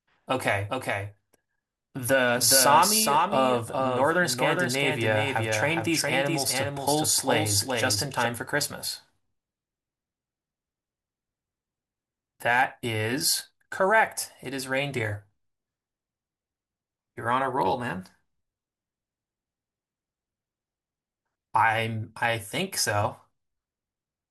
Okay. The Sami of northern Scandinavia have trained these animals to pull sleighs just in time for Christmas. That is correct. It is reindeer. You're on a roll, man. I'm, I think so.